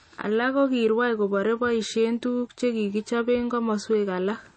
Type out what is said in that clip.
Alak kokirwai kobore boishen tuguk chekikochopen komoswek alak.